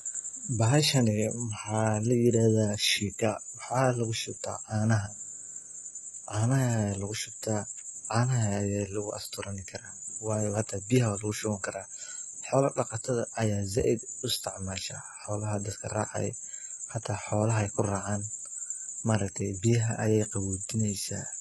Bahasha waxaa ladahaa shiika waxa lagu shubya canaha iyo biyaha xoola daqatada ayaa sait u isticmaalan biyaha ayeey qabojineyaa